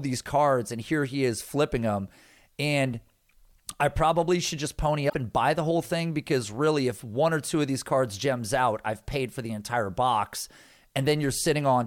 these cards, and here he is flipping them. And I probably should just pony and buy the whole thing because really, if one or two of these cards gems out, I've paid for the entire box. And then you're sitting on